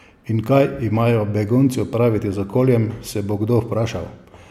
In kaj imajo begunci opraviti z okoljem, se bo kdo vprašal?